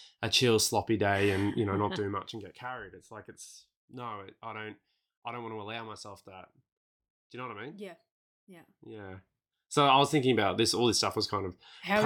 a chill sloppy day and you know not do much and get carried it's like it's no i don't I don't want to allow myself that. Do you know what I mean? Yeah. Yeah. Yeah. So I was thinking about this. All this stuff was kind of how